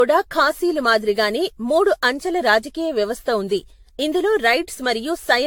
కూడా ఖాసీల మాదిరిగానే మూడు అంచెల రాజకీయ వ్యవస్థ ఉంది, ఇందులో రైడ్స్ మరియు సైయం